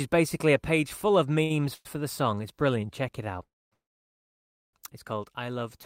is basically a page full of memes for the song. It's brilliant. Check it out. It's called I Love